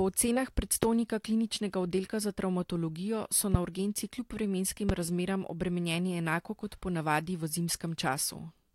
ocenah predstojnika kliničnega oddelka za travmatologijo so na urgenci kljub vremenskim razmeram obremenjeni enako kot ponavadi v zimskem času.